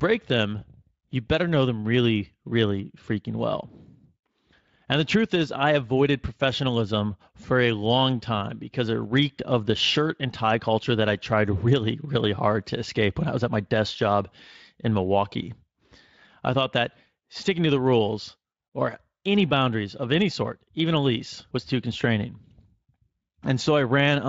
break them, you better know them really, really freaking well. And the truth is, I avoided professionalism for a long time because it reeked of the shirt and tie culture that I tried really, really hard to escape when I was at my desk job in Milwaukee. I thought that sticking to the rules or any boundaries of any sort, even a lease, was too constraining. And so I ran